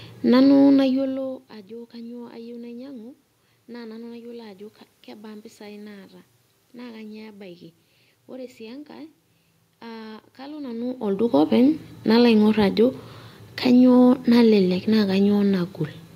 nanu nayiolo ajo kainyioo ayieu nainyang`u naa nanu nayiolo ajo kebaa mpisai naata ,naa kainyioo ebaiki . ore sii enkae aa kalo nanu olduka openy nalo aingor ajo kainyioo nalelek naa kainyioo nagol .